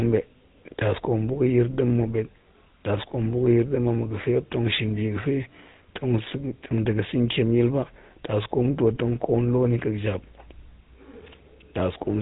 daskoom buk yir ma̱ bet, daskoom bak yir a ma̱ga̱fe muop tong shin biga̱fe tong da̱ ga̱ sa̱a̱n tieryil ba, daskoom tuot tong koom loon i ka jap, daskoom